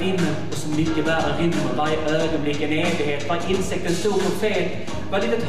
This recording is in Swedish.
vimmel och så mycket värre rymmer Varje ögonblick en evighet, varje insekten stor och fet. Varje litet